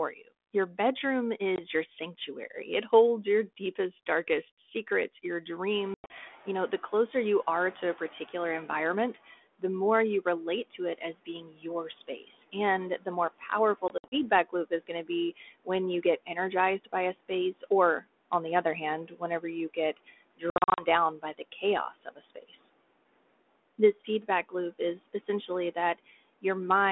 you. Your bedroom is your sanctuary, it holds your deepest, darkest secrets, your dreams themes. You know, the closer you are to a particular environment, the more you relate to it as being your space, and the more powerful the feedback loop is going to be when you get energized by a space or on the other hand, whenever you get drawn down by the chaos of a space this feedback loop is essentially that your mind